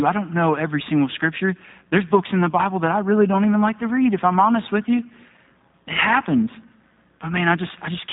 I don't know every single scripture. There's books in the Bible that I really don't even like to read, if I'm honest with you. It happens. But man, I just I just